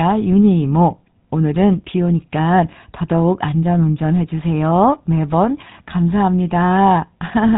윤희 이모, 오늘은 비 오니까 더더욱 안전 운전해 주세요. 매번 감사합니다.